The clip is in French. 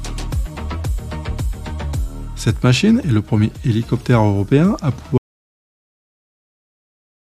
Cette machine est le premier hélicoptère européen à pouvoir